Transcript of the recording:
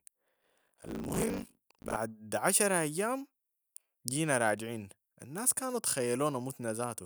المهم بعد عشر أيام جينا راجعين الناس كانوا اتخيلونا متنا ذاتو،